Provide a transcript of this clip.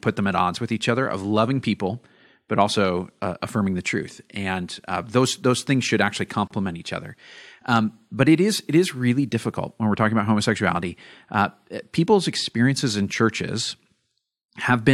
put them at odds with each other. Of loving people but also uh, affirming the truth. And uh, those those things should actually complement each other. Um, but it is it is really difficult when we're talking about homosexuality. Uh, people's experiences in churches have